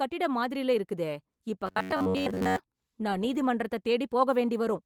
கட்டிட மாதிரில இருக்குதே, இப்ப கட்ட முடியாதுன்னா நான் நீதிமன்றத்தத் தேடி போக வேண்டி வரும்.